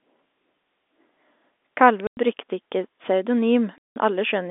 Kalvø brukte ikke pseudonym, men alle skjønner